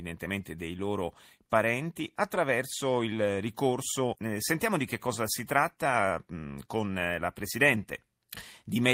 evidentemente dei loro parenti attraverso il ricorso Eh, sentiamo di che cosa si tratta mh, mm, con eh, la presidente di